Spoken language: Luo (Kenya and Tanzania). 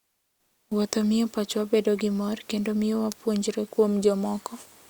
Wuotho miyo pachwa bedo gi mor kendo miyo wapuonjre kuom jomoko.